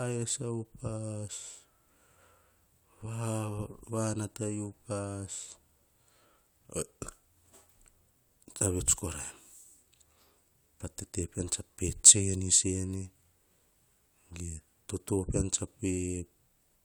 u voa koroim, pa tete pian tsa pe tsenis ene ge toto pean tsa pe